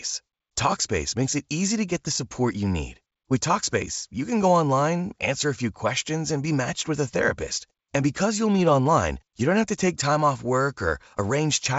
Talkspace makes it easy to get the support you need. With Talkspace, you can go online, answer a few questions, and be matched with a therapist. And because you'll meet online, you don't have to take time off work or arrange